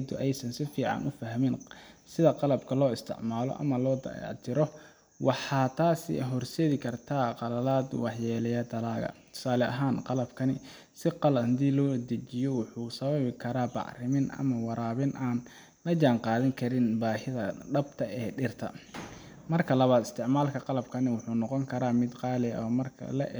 aysan si fiican u fahmin sida qalabka loo isticmaalo ama loo dayactiro, waxay taasi horseedi kartaa khaladaad waxyeelleeya dalagga. Tusaale ahaan, qalab si qalad ah loo dejiyaa wuxuu sababi karaa bacrimin ama waraabin aan la jaanqaadi karin baahida dhabta ah ee dhirta. Marka labaad, isticmaalka qalabkan wuxuu noqon karaa mid qaali ah marka la